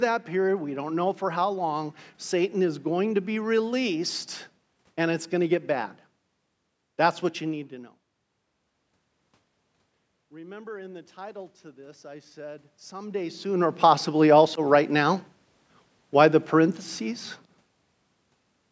that period, we don't know for how long, Satan is going to be released and it's going to get bad. That's what you need to know. Remember in the title to this, I said, someday soon or possibly also right now. Why the parentheses?